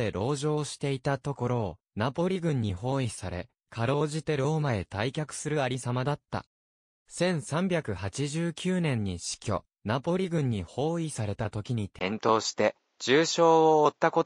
で籠城していたところを、ナポリ軍に包囲され、かろうじてローマへ退却するありさまだった。1389年に死去、ナポリ軍に包囲された時に転倒して、重傷を負ったこ